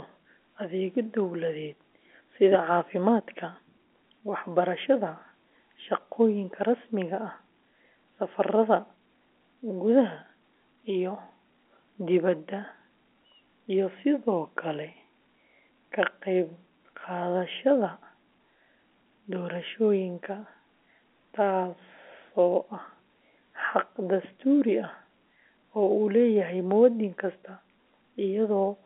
adeegyo dowladeed sida caafimaadka, waxbarashada, shaqooyinka rasmiga ah, safarada gudaha iyo dibadda, iyo sidoo kale ka qaybqaadashada doorashooyinka, taasoo ah xaq dastuuri ah oo uu leeyahay muwaadin kasta, iyadoo